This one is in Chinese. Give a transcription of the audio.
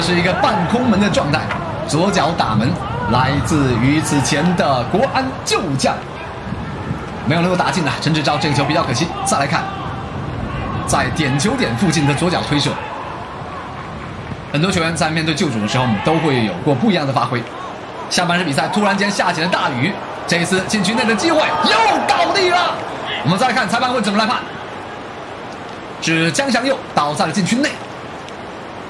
是一个半空门的状态。左脚打门，来自于此前的国安旧将，没有能够打进的陈志钊这个球比较可惜。再来看，在点球点附近的左脚推射，很多球员在面对旧主的时候，都会有过不一样的发挥。下半时比赛突然间下起了大雨，这一次禁区内的机会又搞定了。我们再来看裁判会怎么来判，是江祥佑倒在了禁区内。